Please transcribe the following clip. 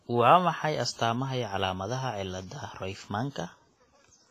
Waa maxay astamaha iyo calaamadaha cilada Roifmanka ?